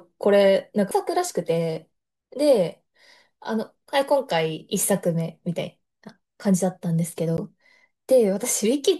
これ、なん作らしくて、で、あの、はい今回一作目みたいな感じだったんですけど、で、私、ウィキ